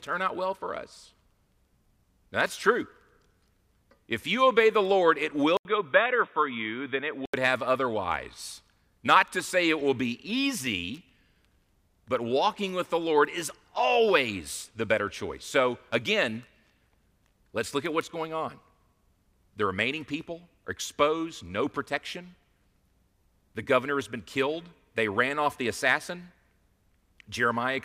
turn out well for us. Now, that's true. If you obey the Lord, it will go better for you than it would have otherwise. Not to say it will be easy, but walking with the Lord is always the better choice. So, again, let's look at what's going on. The remaining people are exposed, no protection. The governor has been killed. They ran off the assassin. Jeremiah